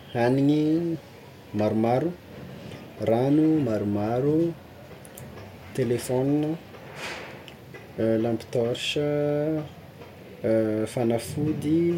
hagniny maromaro, ragno maromaro, telefôna, lampe torche, fanafody.